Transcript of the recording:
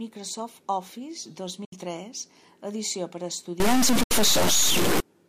Microsoft Office dos tres, edició per a estudiants i professors.